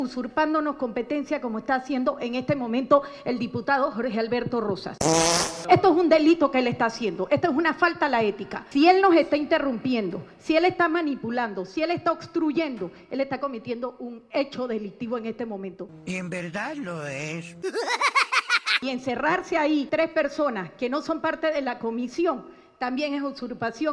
usurpándonos competencia como está haciendo en este momento el diputado Jorge Alberto Rosas. Esto es un delito que él está haciendo, esto es una falta a la ética. Si él nos está interrumpiendo, si él está manipulando, si él está obstruyendo, él está cometiendo un hecho delictivo en este momento. Y en verdad lo es. Y encerrarse ahí tres personas que no son parte de la comisión también es usurpación,